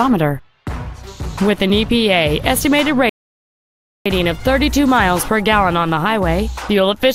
odometer. With an EPA estimated rating of 32 miles per gallon on the highway, fuel